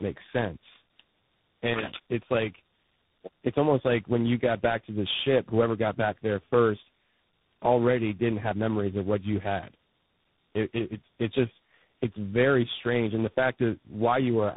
make sense. And it's like, it's almost like when you got back to the ship, whoever got back there first already didn't have memories of what you had. It, it, it it's just, it's very strange. And the fact that why you were